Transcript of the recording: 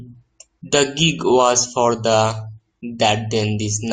The gig was for the "That Then This